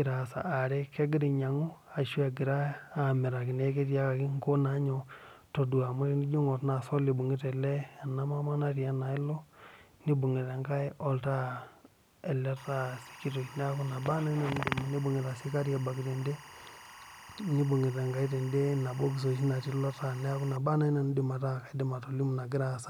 kegira ainyiang'u ashu egira amiraki neeku ketiakaki enkop naa todua amu tenijo aing'or naa solar eibungita ena mama natii enaloo nibungita enkae oltaa ele taa sikitoi nibungita sii carrier bag tede nibungita enkae tene Ina box oshi natii eloo taa neeku ena naaji nanu aidim ataa kaidim atolimu nagira asaa